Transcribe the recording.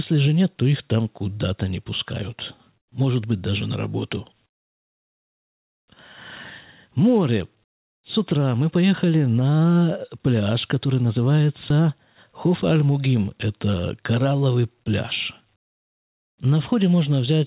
же нет, то их там куда-то не пускают. Может быть, даже на работу. Море. С утра мы поехали на пляж, который называется Хоф Аль-Мугим. Это коралловый пляж. На входе можно взять